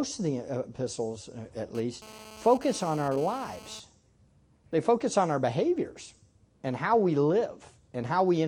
of the uh, epistles uh, at least, focus on our lives. They focus on our behaviors and how we live and how we